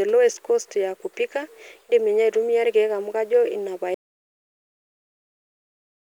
the lowest cost ya kupika indim ninye aitumia irkeek amu kajo ina paye